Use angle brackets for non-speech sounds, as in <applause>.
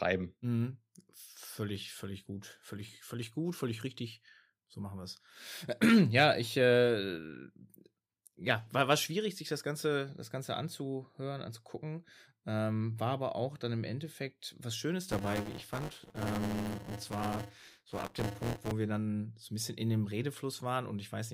übertreiben. Mhm. Völlig, völlig gut. Völlig, völlig gut, völlig richtig. So machen wir es. <clears throat> ja, ich äh, ja, war, war schwierig, sich das Ganze, das Ganze anzuhören, anzugucken. Ähm, war aber auch dann im Endeffekt was Schönes dabei, wie ich fand. Ähm, und zwar so ab dem Punkt, wo wir dann so ein bisschen in dem Redefluss waren und ich weiß